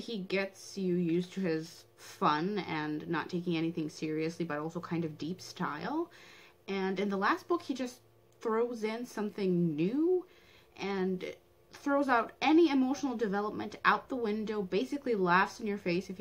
he gets you used to his fun and not taking anything seriously, but also kind of deep style. And in the last book, he just throws in something new and throws out any emotional development out the window, basically laughs in your face if